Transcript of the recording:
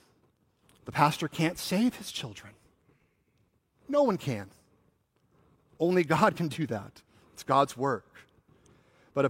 The pastor can't save his children. No one can. Only God can do that. It's God's work. But a